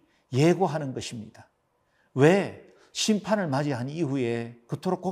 예고하는 것입니다. 왜 심판을 맞이한 이후에 그토록